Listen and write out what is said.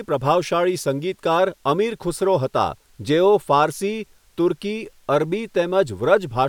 પ્રભાવશાળી સંગીતકાર અમીર ખુસરો હતા, જેઓ ફારસી, તુર્કી, અરબી તેમજ વ્રજ